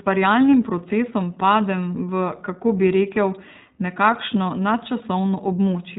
ustvarjalnim procesom padem v, kako bi rekel, nekakšno nadčasovno območje.